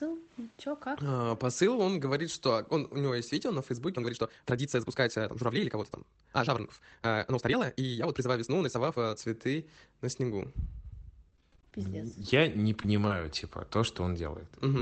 Чё, как? А, посыл, он говорит, что... Он, у него есть видео на Фейсбуке, он говорит, что традиция запускать э, там журавлей или кого-то там... А, жаворонков. А, она устарела, и я вот призываю весну, нарисовав э, цветы на снегу. Пиздец. Я не понимаю, типа, то, что он делает. Угу.